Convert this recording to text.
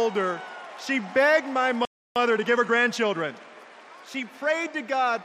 older, she begged my mother to give her grandchildren. She prayed to God